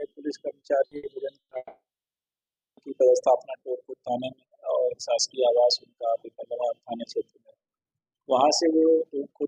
police कर्मचारी भजन खिलाड़ी जिनकी पदस्थापना टोरपुर थाने में और शासकीय आवास उनका पिपलवा थाने क्षेत्र में वहाँ से वो टोरपुर